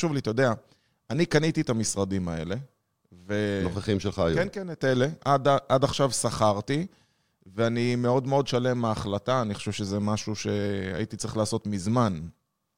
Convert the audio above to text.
לי, אתה יודע, אני קניתי את המשרדים האלה, ו... נוכחים שלך היום. כן, כן, את אלה. עד, עד עכשיו שכרתי. ואני מאוד מאוד שלם מההחלטה, אני חושב שזה משהו שהייתי צריך לעשות מזמן.